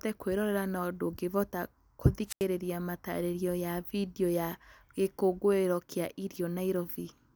kwĩrorera no ndukivota kuthikĩrĩria matarĩrĩo ya video ya Gĩkũngũĩro kĩa irio Nairovi.